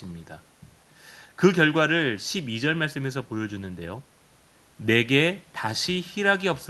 것입니다. 그 결과를 12절 말씀에서 보여주는데요. 내게 다시 희락이